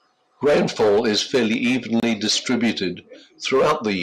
Rainfall is fairly evenly distributed throughout the